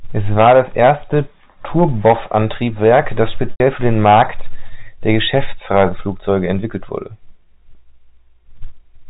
Es war das erste Turbofantriebwerk, das speziell für den Markt der Geschäftsreiseflugzeuge entwickelt wurde.